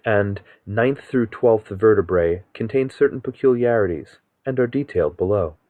and ninth through twelfth vertebrae contain certain peculiarities, and are detailed below.